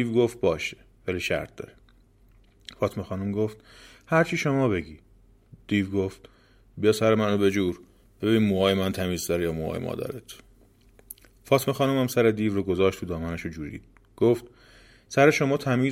گفت باشه ولی شرط داره فاطمه خانم گفت هرچی شما بگی دیو گفت بیا سر منو بجور ببین موهای من تمیز داره یا موهای مادرت فاطمه خانم هم سر دیو رو گذاشت تو دامنش و جورید گفت سر شما تمیز